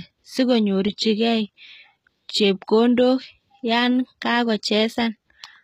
sikonyorchikee chepkondok yaan kakocchesan.